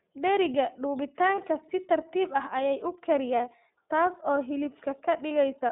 Dheriga dubitaanka si tartiib ah ayay u kariyaa, taas oo hilibka ka dhigaysa